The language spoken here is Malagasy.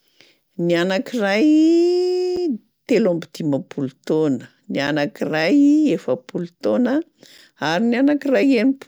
ny anankiray telo amby dimampolo taona, ny anankiray efapolo taona ary ny anankiray enimpolo